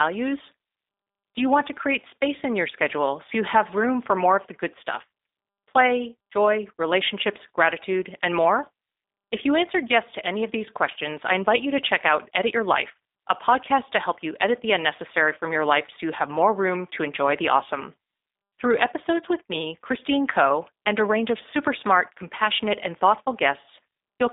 values? Do you want to create space in your schedule so you have room for more of the good stuff? Play, joy, relationships, gratitude, and more? If you answered yes to any of these questions, I invite you to check out Edit Your Life a podcast to help you edit the unnecessary from your life so you have more room to enjoy the awesome. Through episodes with me, Christine Koh, and a range of super smart, compassionate, and thoughtful guests, you'll